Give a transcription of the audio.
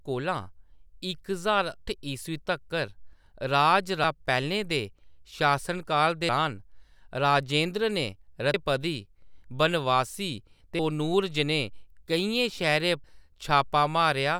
कोला इक ज्हार अट्ठ ईस्वी तक्कर राजराजा पैह्‌‌लें दे शासनकाल दे दुरान, राजेन्द्र ने रत्तेपदी, बनवासी तोनूर जनेह् केइयें शैह्‌‌‌रें छापा मारेआ